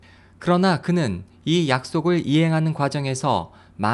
그러나 그는 이 약속을 이행하는 과정에서 많은